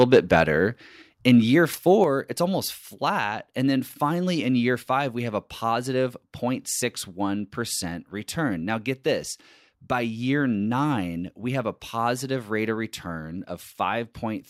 bit better. In year four, it's almost flat. And then finally, in year five, we have a positive 0.61% return. Now, get this by year nine, we have a positive rate of return of